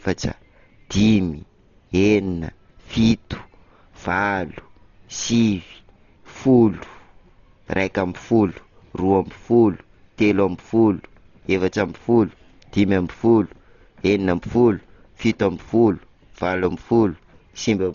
efatra, dimy, enina, fito, valo, sivy, folo, raika amby folo, roa amby folo, telo amby folo, efatra amby folo, dimy amby folo, enina amby folo, fito amby folo, valo amby